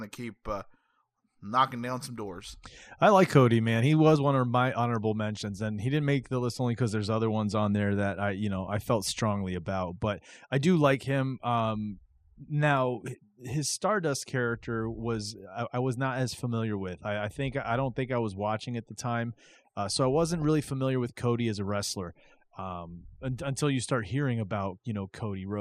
to keep uh, knocking down some doors. I like Cody, man. He was one of my honorable mentions, and he didn't make the list only because there's other ones on there that I, you know, I felt strongly about. But I do like him. Um, now his Stardust character was I, I, was not as familiar with. I, I, think I don't think I was watching at the time, uh, so I wasn't really familiar with Cody as a wrestler. Um, until you start hearing about you know Cody